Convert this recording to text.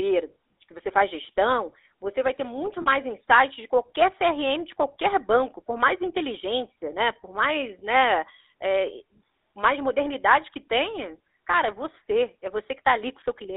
carteira, que você faz gestão, você vai ter muito mais insights de qualquer CRM de qualquer banco, por mais inteligência, né? Por mais, né? É, mais modernidade que tenha, cara, é você, é você que está ali com o seu